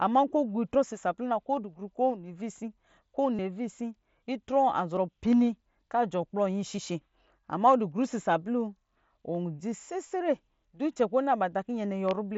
amma nkɔ ɔgro itrvɔ ɔsɔ sapluu na kosi gru kovsi kovsi itrɔ wɔ azɔrɔ pini kɔ ajɛ wɔ kplɔ nyɛ ishise ama wɔ dɔ grɔ ɔsɔ sapluu wɔn dzi sesere icɛ kɔ ɔna banta kɔ nyɛ nɛ ayuwɔ ribli